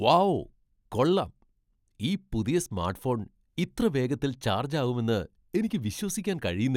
Wow , കൊള്ളാം, ഈ പുതിയ സ്മാട്ട്ഫോൺ ഇത്ര വേഗത്തിൽ ചാർജ് ആവുമെന്ന് എനിക്ക് വിശ്വസിക്കാൻ കഴിയുന്നില്ല!